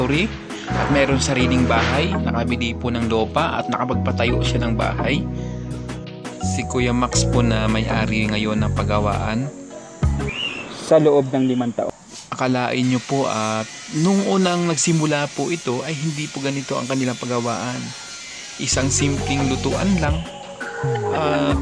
factory at meron sariling bahay, nakabili po ng lupa at nakapagpatayo siya ng bahay. Si Kuya Max po na may-ari ngayon ng pagawaan. Sa loob ng limang taon. Akalain nyo po at nung unang nagsimula po ito ay hindi po ganito ang kanilang pagawaan. Isang simpleng lutuan lang at